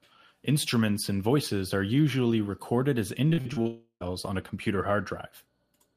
Instruments and voices are usually recorded as individual files on a computer hard drive.